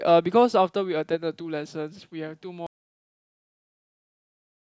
uh because after we attend the two lessons we have two more okay